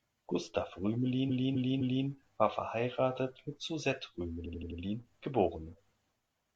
Gustav Rümelin war verheiratet mit Susette Rümelin, geb.